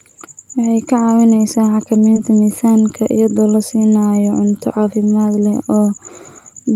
Waxay ka caawisaa xakamaynta miisaanka iyadoo la siinayo cunto caafimaad leh oo